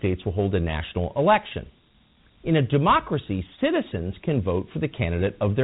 States will hold a national election. In a democracy, citizens can vote for the candidate of their